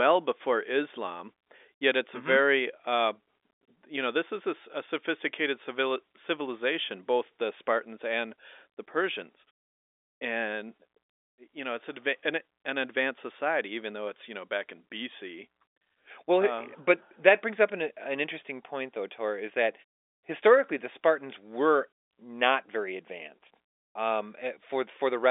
well before Islam. Yet it's mm-hmm. very, uh, you know, this is a, a sophisticated civil, civilization, both the Spartans and the Persians, and you know, it's adva- an, an advanced society, even though it's you know back in BC. Well, um, but that brings up an, an interesting point, though, Tor, is that historically the Spartans were not very advanced um, eh, for for the